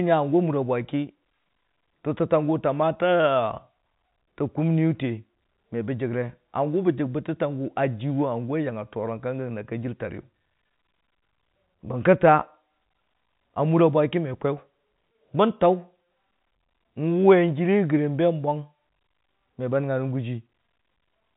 nya hangʊ a mura bwa ki, tʊtətang gʊ ta ma ta, ta kumniyʊ te, me bə jəgrə hangʊ bə dəg bɨttɨtang gʊ a jiwe hangʊ a diya tʊrang ka gʊ wʊn na k ajir tare, bənkə taa a mura bwa ki me kwaiyʊ bən taʊ niwʊwe n'jire gəre n'bʊwang me ba nəngnga nən gʊji,